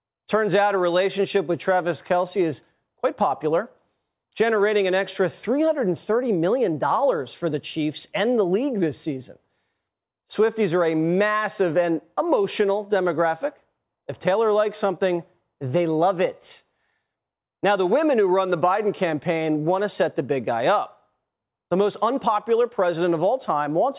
Turns out a relationship with Travis Kelce is quite popular, generating an extra $330 million for the Chiefs and the league this season. Swifties are a massive and emotional demographic. If Taylor likes something, they love it. Now, the women who run the Biden campaign want to set the big guy up. The most unpopular president of all time wants